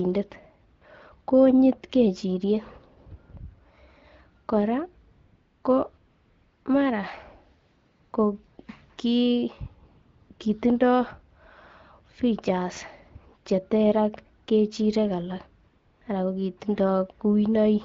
konyit kechiryet. Kora ko mara ko kitindo features che ter ak kechirek alak anan ko kitindo kuinoik